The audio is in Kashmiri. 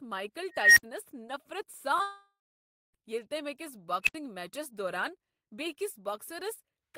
مایكل ٹایسنس نفرت سان ییٚلہ تمۍ أكِس باكسِنگ میچس دوران بیکس باکسرس